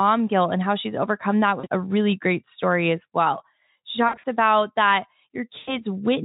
mom guilt and how she's overcome that a really great story as well. She talks about that your kids witness